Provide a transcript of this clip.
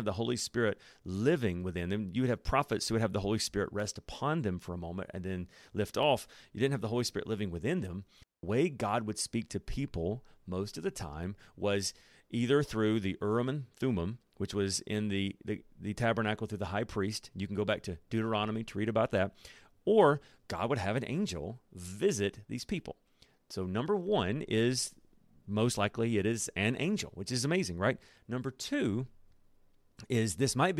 the Holy Spirit living within them, you would have prophets who would have the Holy Spirit rest upon them for a moment and then lift off. You didn't have the Holy Spirit living within them. way God would speak to people most of the time was either through the Urim and Thummim, which was in the, the, the tabernacle through the high priest. You can go back to Deuteronomy to read about that. Or God would have an angel visit these people. So, number one is most likely it is an angel, which is amazing, right? Number two is this might be